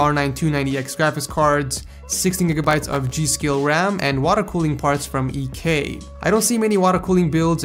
R9 290X graphics cards, 16GB of G-Skill RAM, and water cooling parts from EK. I don't see many water cooling builds